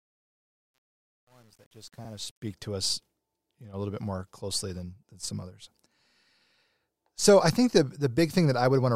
minds, but there are these ones that just kind of speak to us, you know, a little bit more closely than, than some others. So I think the the big thing that I would want to